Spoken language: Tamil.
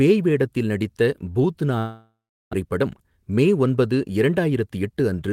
பேய் வேடத்தில் நடித்த பூத்நாத் திரைப்படம், மே ஒன்பது, இரண்டாயிரத்து எட்டு அன்று